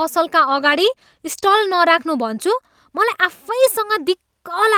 पसलका अगाडि स्टल नराख्नू भन्छु, मलाई आफैसँग दिक्क